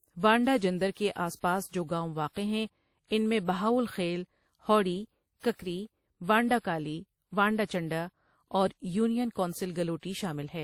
وانڈہ جندر کے آس پاس جو گاؤوں واقع ہیں، ان میں بہاؤل خیل، هوڑی، ککری، وانڈہ کالی، وانڈہ چنڈہ اور یونین کونسل گلوٹی شا مل ہے۔